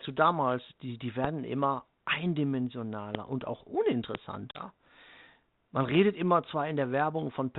zu damals, die, die werden immer eindimensionaler und auch uninteressanter. Man redet immer zwar in der Werbung von